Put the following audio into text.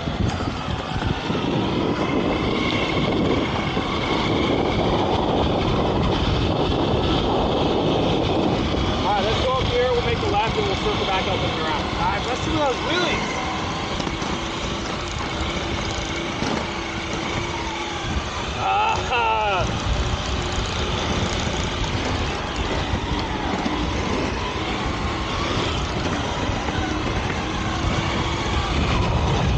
looking around. I must have those wheelies. Ah!